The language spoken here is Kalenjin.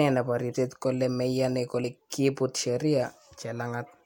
nepo ripset kole meyani kole kiput sheria chelangat